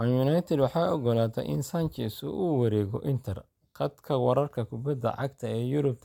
Man Utd waxay oggolaatay in Sanchez uu u wareego Inter. Khadka wararka kubbada cagta ee Yurub